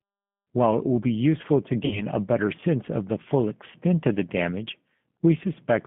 While it will be useful to gain a better sense of the full extent of the damage, we suspect